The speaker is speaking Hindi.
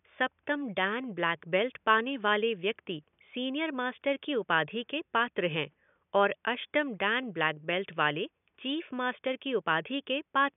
सप्तम डैन ब्लैक बेल्ट पाने वाले व्यक्ति सीनियर मास्टर की उपाधि के पात्र हैं और अष्टम डैन ब्लैक बेल्ट वाले चीफ़ मास्टर की उपाधि के पात्र